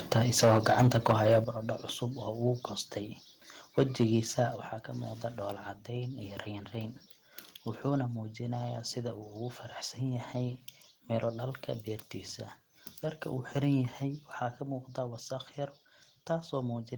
isagoo gacanta ku haya baradho cusub oo uu goostay. Wajigiisa waxaa ka muuqda dhoolla caddeyn iyo raynrayn, wuxuuna muujinayaa sida uu ugu faraxsan yahay miro dhalka beertiisa. Dharka uu xiran yahay waxaa ka muuqda wasakh yar taasoo muujinaysa